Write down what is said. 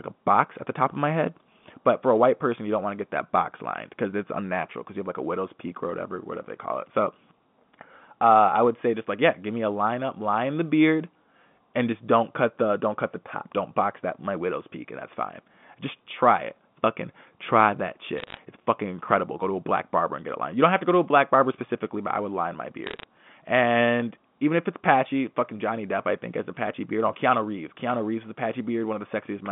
like a box at the top of my head. But for a white person, you don't want to get that box lined because it's unnatural because you have like a widow's peak or whatever, whatever they call it. So uh, I would say just like, yeah, give me a line up, line the beard, and just don't cut the don't cut the top. Don't box that my widow's peak, and that's fine. Just try it. Fucking try that shit. It's fucking incredible. Go to a black barber and get it lined. You don't have to go to a black barber specifically, but I would line my beard. And even if it's patchy, fucking Johnny Depp, I think, has a patchy beard. On Keanu Reeves. Keanu Reeves is a patchy beard, one of the sexiest men